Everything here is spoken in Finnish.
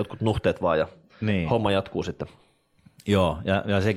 jotkut nuhteet vaan ja niin. homma jatkuu sitten. Joo, ja, ja sekin